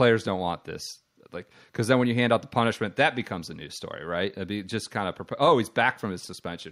players don't want this like because then when you hand out the punishment that becomes a news story right It'd be just kind of oh he's back from his suspension